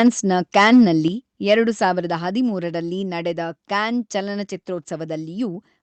ಫ್ರಾನ್ಸ್‌ನ ಕ್ಯಾನ್‌ನಲ್ಲಿ ಎರಡು ಸಾವಿರದ ಹದಿಮೂರರಲ್ಲಿ ನಡೆದ ಕ್ಯಾನ್ ಚಲನಚಿತ್ರೋತ್ಸವದಲ್ಲಿಯೂ